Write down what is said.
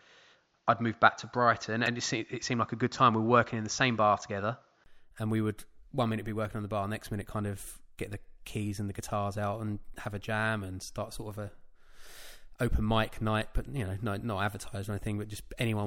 I'd moved back to Brighton, and it, it seemed like a good time. We were working in the same bar together, and we would one minute be working on the bar, next minute kind of get the keys and the guitars out and have a jam and start sort of a open mic night, but you know, not, not advertised or anything, but just anyone